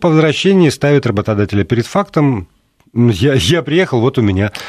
по возвращении ставят работодателя перед фактом, я, я приехал, вот у меня,